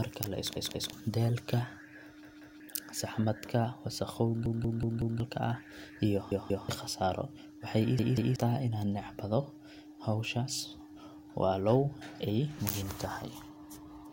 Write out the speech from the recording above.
marka la isku daro daalka, saxmadka, wasakhowga suurtagalka ah iyo cabsi khasaaro waxay ii sababtaa inaan necbado howshaas walow ay muhiim tahay.